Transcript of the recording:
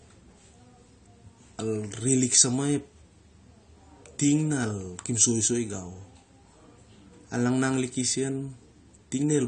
liki sa mah ting na al khep soi- soi- gau. Al nangnang liki sen ting nai